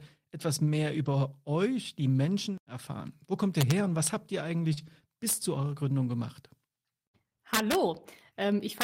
etwas mehr über euch, die Menschen, erfahren. Wo kommt ihr her und was habt ihr eigentlich bis zu eurer Gründung gemacht? Hallo, ähm, ich